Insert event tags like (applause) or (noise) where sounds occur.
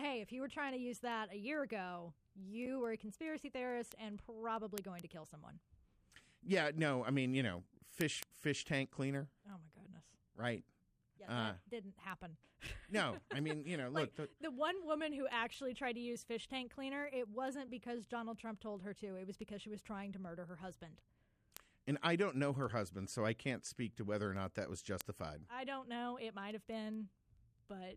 hey, if you were trying to use that a year ago, you were a conspiracy theorist and probably going to kill someone. Yeah, no, I mean, you know, fish fish tank cleaner. Oh my goodness. Right. Yeah, that uh, didn't happen. no, I (laughs) mean, you know, look. like, the one woman who actually tried to use fish tank cleaner, it wasn't because Donald Trump told her to. It was because she was trying to murder her husband. And I don't know her husband, so I can't speak to whether or not that was justified. I don't know. It might have been but